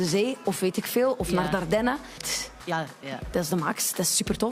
zee, of weet ik veel, of naar Dardenne pierlewiet. Ja, ja. Dat is de max. Dat is super